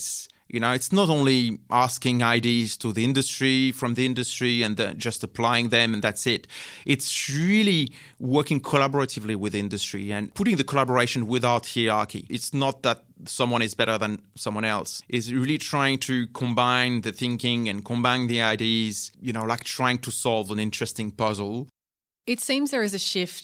you know it's not only asking ids to the industry from the industry and the, just applying them and that's it it's really working collaboratively with industry and putting the collaboration without hierarchy it's not that someone is better than someone else is really trying to combine the thinking and combine the ideas you know like trying to solve an interesting puzzle it seems there is a shift